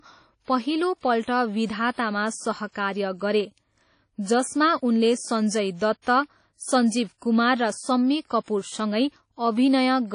पहिलोपल्ट विधातामा सहकार्य गरे, जसमा उनले सञ्जय दत्त, सञ्जीव कुमार र सम्मी कपुरसँगै अभिनय